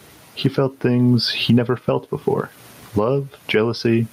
He felt things he never felt before: "love, jealousy,